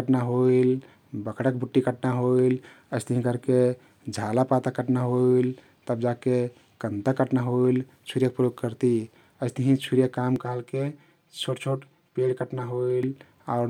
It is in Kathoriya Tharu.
कट्ना होइल, बकराक बुट्टी कट्ना अइस्तहिं करके झाला पाता कट्ना होइल, तब जाके कन्ता कट्ना होइल छुरियाक प्रयोग करती । अइस्तहिं छुरियाक काम कहलके छोट छोट पेड कट्ना होइल आउर